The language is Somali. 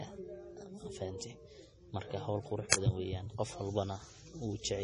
mafahantay marka howl qurux weyan qof walba wu